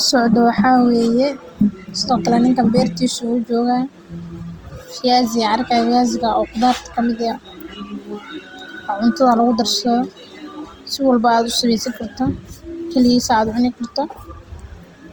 kasocdo waxaa weye viazi ayan arki haya oo qudharta kamiid ah, si walbo aad u isticmali karto